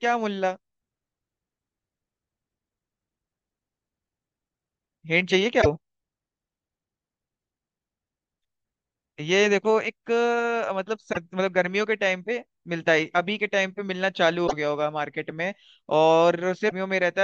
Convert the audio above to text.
क्या मुल्ला हिंट चाहिए ये देखो एक अ, मतलब सर्द मतलब गर्मियों के टाइम पे मिलता है अभी के टाइम पे मिलना चालू गया होगा मार्केट में और सिर्फ गर्मियों में रहता